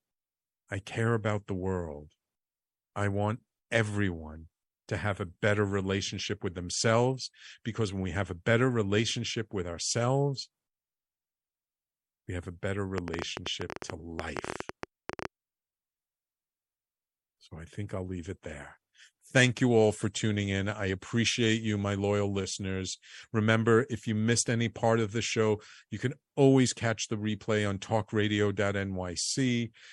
I care about the world. I want everyone to have a better relationship with themselves because when we have a better relationship with ourselves, we have a better relationship to life. So I think I'll leave it there. Thank you all for tuning in. I appreciate you, my loyal listeners. Remember, if you missed any part of the show, you can always catch the replay on talkradio.nyc.